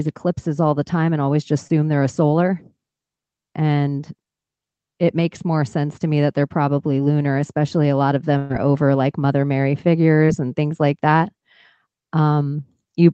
eclipses all the time, and always just assume they're a solar. And it makes more sense to me that they're probably lunar, especially a lot of them are over like Mother Mary figures and things like that. Um, you